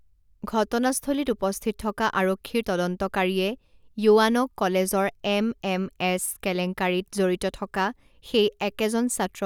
ঘটনাস্থলীত উপস্থিত থকা আৰক্ষীৰ তদন্তকাৰীয়ে য়ুৱানক কলেজৰ এম এম এছ কেলেংকাৰিত জড়িত থকা সেই একেজন ছাত্ৰ